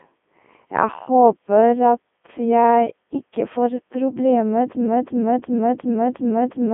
Jeg håper at jeg ikke får problemer nå.